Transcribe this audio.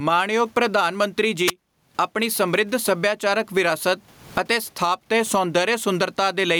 ਮਾਣਯੋਗ ਪ੍ਰਧਾਨ ਮੰਤਰੀ ਜੀ ਆਪਣੀ ਸਮ੍ਰਿੱਧ ਸੱਭਿਆਚਾਰਕ ਵਿਰਾਸਤ ਅਤੇ ਸਥਾਪਤਯ ਸੌਂਦਰਯ ਸੁੰਦਰਤਾ ਦੇ ਲਈ